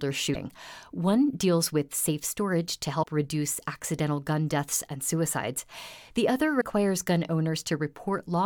shooting. One deals with safe storage to help reduce accidental gun deaths and suicides. The other requires gun owners to report